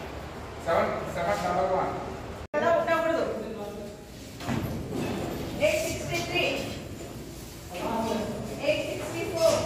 seven seven double one